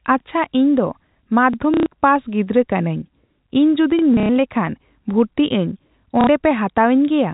ᱟᱪᱪᱷᱟ, ᱤᱧᱫᱚ ᱢᱟᱫᱽᱫᱷᱚᱢᱤᱠ ᱯᱟᱥ ᱜᱤᱫᱽᱨᱟᱹ ᱠᱟᱱᱟᱹᱧ᱾ ᱤᱧ ᱡᱩᱫᱤᱧ ᱢᱮᱱᱞᱮᱠᱷᱟᱱ ᱵᱷᱩᱨᱛᱤᱜ ᱟᱹᱧ, ᱚᱸᱰᱮᱯᱮ ᱦᱟᱛᱟᱣᱤᱧ ᱜᱮᱭᱟ᱾